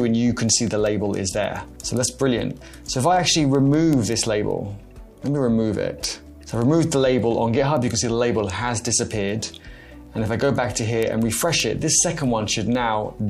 and you can see the label is there. So that's brilliant. So if I actually remove this label, let me remove it. So I removed the label on GitHub, you can see the label has disappeared. And if I go back to here and refresh it, this second one should now